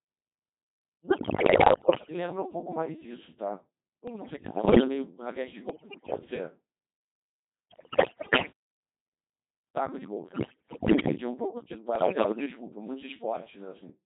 Hum, É, eu acho que lembra um pouco mais isso, tá? Ou não sei se é uma coisa meio raquete de golfe, pode ser. Taco de golfe. Me perdi um pouco aqui no paralelo. Desculpa, muitos esportes, né, assim.